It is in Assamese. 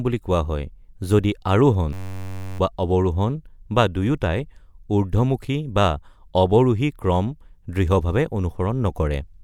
বুলি কোৱা হয়, যদি আৰোহণ, নতুবা অৱৰোহণ বা দুয়োটাই, ঊৰ্ধ্বমুখী বা অৱৰোহী ক্ৰম দৃঢ়ভাৱে অনুসৰণ নকৰে।